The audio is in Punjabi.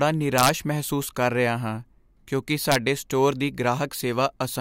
ਨਿਰਾਸ਼ ਮਹਿਸੂਸ ਕਰ ਰਿਹਾ ਹਾਂ ਕਿਉਂਕਿ ਸਾਡੇ ਸਟੋਰ ਦੀ ਗ੍ਰਾਹਕ ਸੇਵਾ